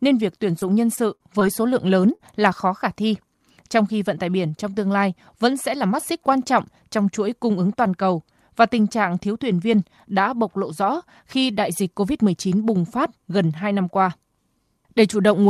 nên việc tuyển dụng nhân sự với số lượng lớn là khó khả thi. Trong khi vận tải biển trong tương lai vẫn sẽ là mắt xích quan trọng trong chuỗi cung ứng toàn cầu – và tình trạng thiếu thuyền viên đã bộc lộ rõ khi đại dịch COVID-19 bùng phát gần 2 năm qua. Để chủ động